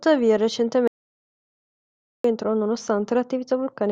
Tuttavia recentemente rientro nonostante l'attività vulcanica